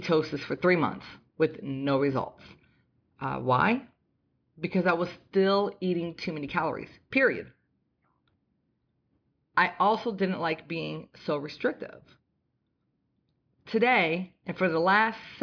ketosis for three months with no results. Uh, why? Because I was still eating too many calories, period. I also didn't like being so restrictive today, and for the last